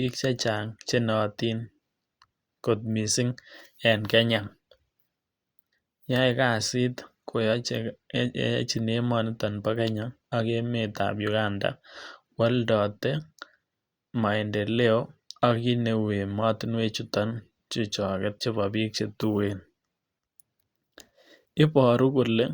biik chechang chenoyotin kot mising en Kenya, yoei kasit koyochin emoniton bo Kenya ak emetab Uganda kwoldote maendeleo ak kiit neuu emotinwechuton chuchokek chubo biik chetuen, iboru kolee